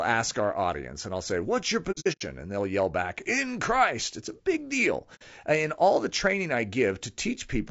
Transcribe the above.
ask our audience and I'll say, What's your position? And they'll yell back, In Christ. It's a big deal. In all the training I give to teach people